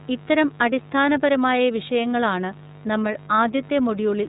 ഇത്തരം അടിസ്ഥാനപരമായ വിഷയങ്ങൾ ആണ് നമ്മൾ ആദ്യത്തെ മൊഡ്യൂളിൽ